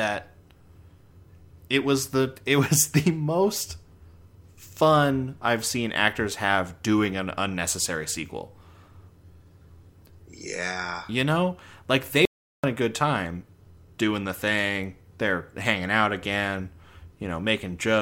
that, it was the it was the most fun I've seen actors have doing an unnecessary sequel. Yeah. You know, like they a good time doing the thing, they're hanging out again, you know, making jokes,